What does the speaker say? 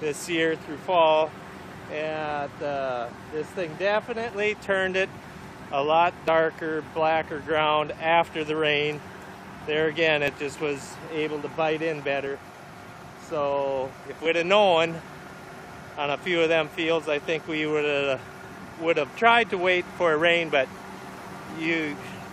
this year through fall and uh, this thing definitely turned it a lot darker, blacker ground after the rain. There again, it just was able to bite in better. So if we'd have known, on a few of them fields, I think we would have, would have tried to wait for rain, but you